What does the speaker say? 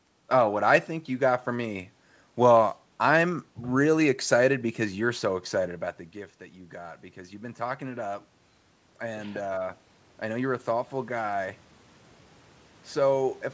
Oh, what I think you got for me. Well, I'm really excited because you're so excited about the gift that you got because you've been talking it up. And uh, I know you're a thoughtful guy. So if